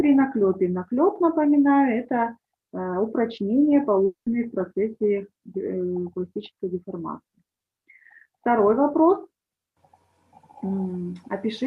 при наклепе. Наклеп, напоминаю, это э, упрочнение, полученное в процессе э, пластической деформации. Второй вопрос. Опишите,